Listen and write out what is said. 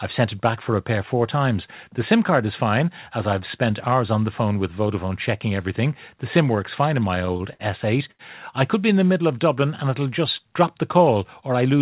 I've sent it back for repair four times. The SIM card is fine, as I've spent hours on the phone with Vodafone checking everything. The SIM works fine in my old S8. I could be in the middle of Dublin and it'll just drop the call, or I lose